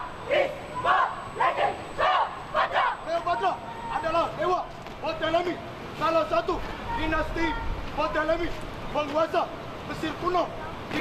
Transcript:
salah satu dinasti Ptolemaic penguasa Mesir kuno